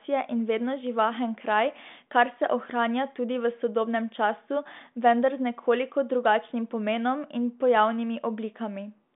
in vedno živahen kraj, kar se ohranja tudi v sodobnem času, vendar z nekoliko drugačnim pomenom in pojavnimi oblikami.